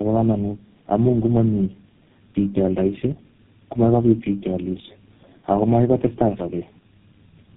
bo komonut. Amu ngomami biik che aldoisie, komamii biik che alisie. Ako makoi kotestai sapet.